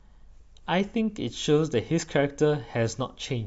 I think it shows that his character has not changed